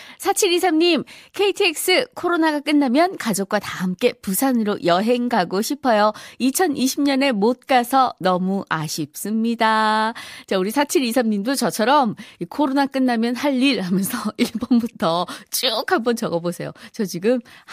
4723님, KTX 코로나가 끝나면 가족과 다 함께 부산으로 여행 가고 싶어요. 2020년에 못 가서 너무 아쉽습니다. 자, 우리 4723님도 저처럼 코로나 끝나면 할 일 하면서 1번부터 쭉 한번 적어보세요. 저 지금